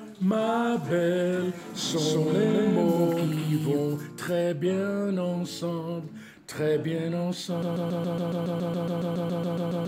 Ma belle sont les mots qui vont très bien ensemble, très bien ensemble.